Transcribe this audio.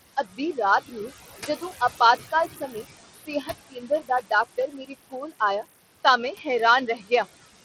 ਅੱਧੀ ਰਾਤ ਨੂੰ ਜਦੋਂ ਅਪਾਤਕਾਲ ਸਮੇਂ ਸਿਹਤ ਕੇਂਦਰ ਦਾ ਡਾਕਟਰ ਮੇਰੇ ਕੋਲ ਆਇਆ ਤਾਂ ਮੈਂ ਹੈਰਾਨ ਰਹਿ ਗਿਆ।